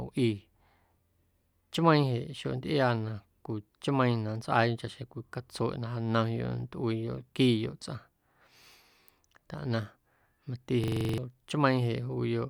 wꞌii, chmeiiⁿ jeꞌ xontꞌiaa na cwii chmeiiⁿ na nntsꞌaayoꞌ chaꞌxjeⁿ cwii catsueꞌ na janomyoꞌ na nntꞌuiiyoꞌ, aaquiiyoꞌ tsꞌaⁿ taꞌnaⁿ mati chmeiiⁿ jeꞌ juuyoꞌ